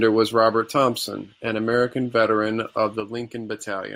was Robert Thompson, an American veteran of the Lincoln Battalion.